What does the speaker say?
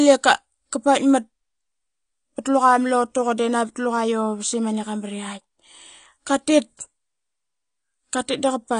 i ka paitmat vat luqa ma lotuqa navat luqa uras i mani qa mriyait. Qatit, qatit da qa pas